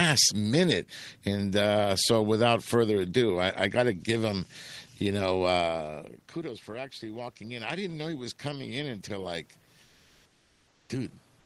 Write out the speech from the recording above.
last minute. And uh, so, without further ado, I, I got to give him, you know, uh, kudos for actually walking in. I didn't know he was coming in until like, dude,